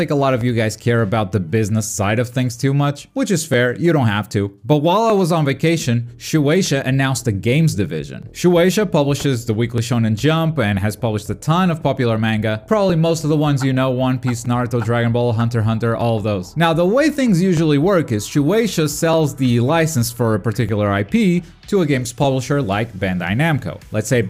think a lot of you guys care about the business side of things too much, which is fair, you don't have to. But while I was on vacation, Shueisha announced a games division. Shueisha publishes the weekly Shonen Jump and has published a ton of popular manga, Probably most of the ones you know, One Piece, Naruto, Dragon Ball, Hunter Hunter, all of those. Now, the way things usually work is Shueisha sells the license for a particular IP to a game's publisher like Bandai Namco. Let's say